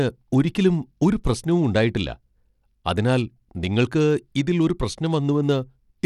ഒരിക്കലും ഒരു പ്രശ്നവും ഉണ്ടായിട്ടില്ല, അതിനാൽ നിങ്ങൾക്ക് ഇതിൽ ഒരു പ്രശ്നം വന്നുവെന്ന്